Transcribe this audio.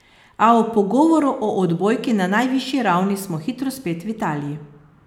A ob pogovoru o odbojki na najvišji ravni smo hitro spet v Italiji.